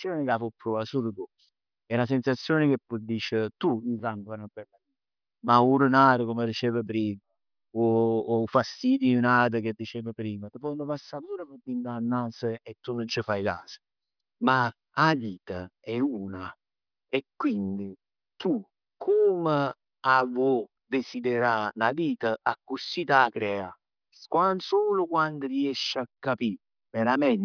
che 'a può provà sul tu, è 'na sensazione che può dicere tu vivi 'na bella vita. Ma 'o denaro come dicevo primm, 'o- o fastidio 'e n'ato che dicevo prima, t' pò passà pur p' annanz e tu nun c'faje caso, ma 'a vita è una e quindi tu come 'a vuò desiderà 'na vita, accussì t' 'a creà. Quando, solo quando riesci 'a capì veramente